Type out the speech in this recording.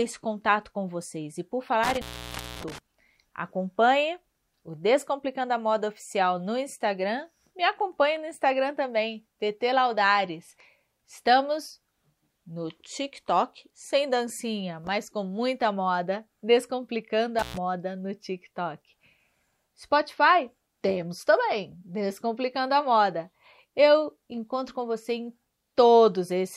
esse contato com vocês. E por falar acompanhe o Descomplicando a Moda Oficial no Instagram. Me acompanhe no Instagram também, TT Laudares. Estamos no TikTok, sem dancinha, mas com muita moda, Descomplicando Moda no TikTok. Spotify, temos também, Descomplicando a Moda. Eu encontro com você em todas